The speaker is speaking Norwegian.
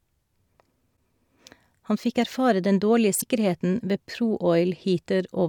Han fikk erfare den dårlige sikkerheten ved Pro Oil Heater-ovnen